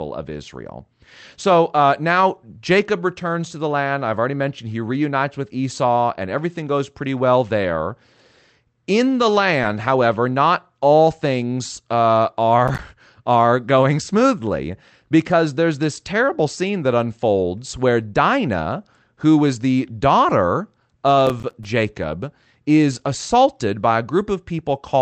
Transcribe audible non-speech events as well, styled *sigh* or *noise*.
of Israel. So uh, now Jacob returns to the land. I've already mentioned he reunites with Esau, and everything goes pretty well there. In the land, however, not all things uh, are *laughs* are going smoothly because there's this terrible scene that unfolds where Dinah, who was the daughter of Jacob, is assaulted by a group of people